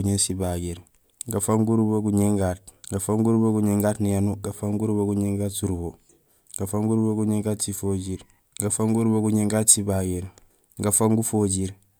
guñéén sibagiir, gafaak bugaan gurubo guñéén gaat, gafaak bugaan gurubo guñéén gaat niyanuur, gafaak bugaan gurubo guñéén gaat surubo, gafaak bugaan gurubo guñéén gaat sifojiir, gafaak bugaan gurubo guñéén gaat sibagiir, gafaak bugaan gufojiir,